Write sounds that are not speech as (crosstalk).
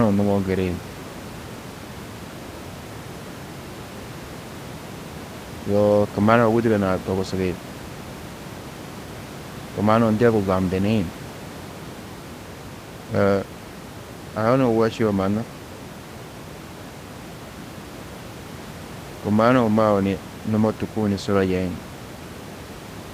numo ŋgiri, yoo kumanuũ wûduro nuã togusudi, kumanuũ ndedu zabndini, (hesitation) aũ nuũ wošio mannu kumanuũ mau ni numo tûkuũ ni sura yeĩ,